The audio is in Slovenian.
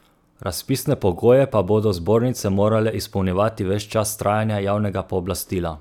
Razpisne pogoje pa bodo zbornice morale izpolnjevati ves čas trajanja javnega pooblastila.